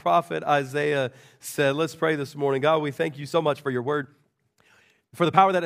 prophet Isaiah said. Let's pray this morning. God, we thank you so much for your word, for the power that it